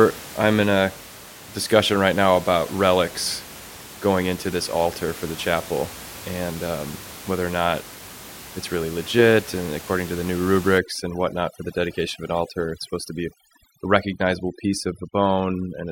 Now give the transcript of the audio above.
we're I'm in a discussion right now about relics going into this altar for the chapel and um, whether or not it's really legit and according to the new rubrics and whatnot for the dedication of an altar it's supposed to be a recognizable piece of a bone and